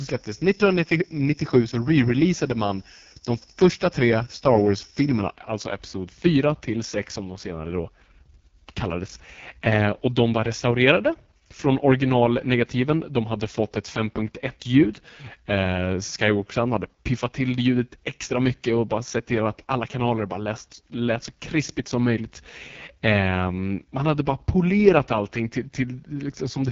som släpptes 1997, så re-releasade man de första tre Star Wars-filmerna, alltså Episod 4 till 6 som de senare då kallades. Eh, och de var restaurerade från originalnegativen. De hade fått ett 5.1-ljud. Eh, Skywalker hade piffat till ljudet extra mycket och bara sett till att alla kanaler bara läst, lät så krispigt som möjligt. Eh, man hade bara polerat allting till, till liksom som det